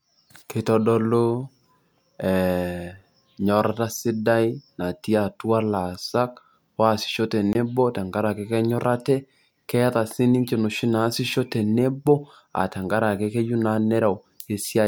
Keitodolu enyorrata sidai natii atua laasak oasisho tenebo tenkarake kenyorr ate. Keeta sii ninche enoshi naasisho tenebo tenkarake keyieu naa nereu esiai